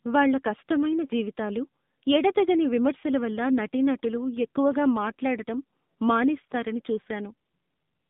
వాళ్ళ కష్టమైన జీవితాలు, ఎడతెగని విమర్శల వల్ల నటీనటులు ఎక్కువగా మాట్లాడటం మానేస్తారని చూసాను.